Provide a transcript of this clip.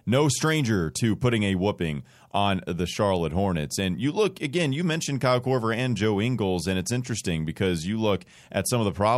no stranger to putting a whooping on the Charlotte Hornets. And you look again, you mentioned Kyle Korver and Joe Ingles, and it's interesting because you look at some of the problems